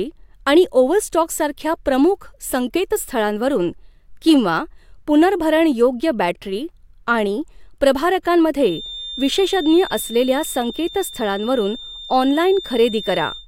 आणि ओव्हरस्टॉकसारख्या प्रमुख संकेतस्थळांवरून किंवा पुनर्भरणयोग्य बॅटरी आणि प्रभारकांमध्ये विशेषज्ञ असलेल्या संकेतस्थळांवरून ऑनलाईन खरेदी करा.